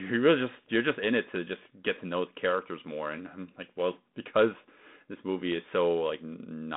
you really just you're just in it to just get to know the characters more and i'm like well because this movie is so like not